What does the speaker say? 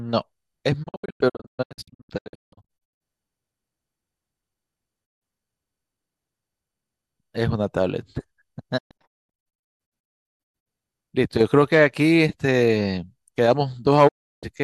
no. Es móvil, pero no es un teléfono. Es una tablet. Listo, yo creo que aquí este, quedamos dos a